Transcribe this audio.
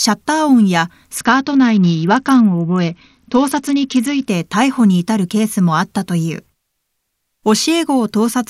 シャッター音やスカート内に違和感を覚え、盗撮に気づいて逮捕に至るケースもあったという。教え子を盗撮